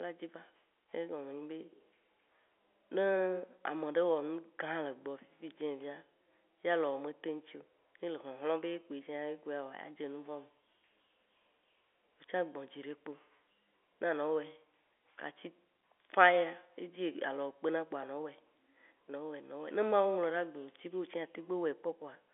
la dzi va egɔme ye be, ne ameɖe wɔ nu gã le gbɔwò fifidzĩ via, ya lɔwò me teŋ tui o ye ele hɔhlɔ̃ be ye kpo ye tsã ya wɔ, adze nu vɔ̃ me. Wò tsã gbɔ dzi ɖi kpo na nɔ woe, Kati fã yea, ye dzi alɔwò teŋ kpena kpoa, wò nɔ wɔe, nɔ wɔe, nɔ wɔe. Ne Mawu ŋkɔ ɖe agbewò be wò tsã ateŋ gbe wɔe kpɔ kpoa,